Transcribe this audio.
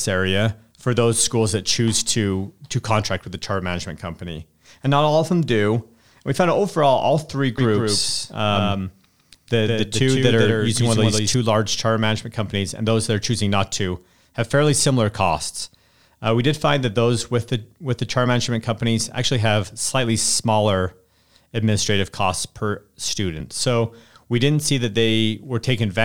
area for those schools that choose to to contract with the charter management company, and not all of them do. We found overall all three groups, um, the the two that are using one of these two large charter management companies and those that are choosing not to, have fairly similar costs. Uh, we did find that those with the with the charter management companies actually have slightly smaller administrative costs per student. So we didn't see that they were taking